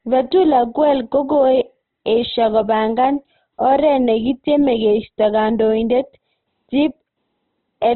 Fetullah Gulen kokoeshia kopanga oret nakityeme keistoo kandoindet Tyyip